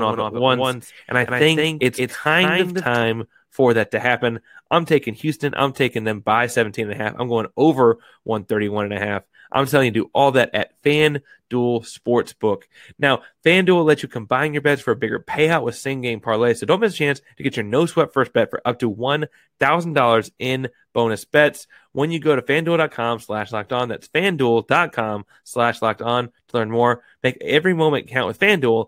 went off at once. And I think it's kind of time for that to happen. I'm taking Houston. I'm taking them by 17 and a half. I'm going over 131 and a half. I'm telling you, do all that at FanDuel Sportsbook. Now, FanDuel lets you combine your bets for a bigger payout with same game parlay. So don't miss a chance to get your no sweat first bet for up to $1,000 in bonus bets when you go to fanduel.com slash locked on. That's fanduel.com slash locked on to learn more. Make every moment count with FanDuel,